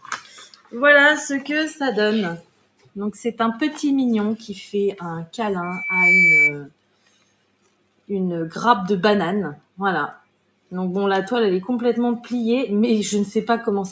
Voilà ce que ça donne. Donc c'est un petit mignon qui fait un câlin à une euh, une grappe de banane. Voilà. Donc bon, la toile, elle est complètement pliée, mais je ne sais pas comment